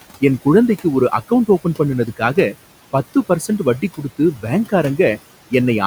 என் குழந்தைக்கு ஒரு account open பண்ணுனதுக்காக பத்து பர்சண்ட் வட்டி குடுத்து பேங்க்காரங்க என்னை